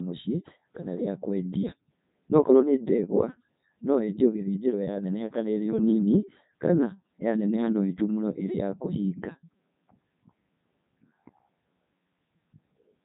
mũciĩ kana rĩa kwendia, na okorwo nĩ ndegwa no yendio gĩthĩnjĩro ya neneha kana ĩrĩ o nini , kana yaneneha no ĩtũmĩrwo ĩrĩ ya kũhinga.